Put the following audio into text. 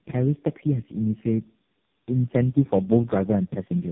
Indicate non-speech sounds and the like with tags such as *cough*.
*unintelligible* Taxi has *unintelligible* incentive for both driver and passengers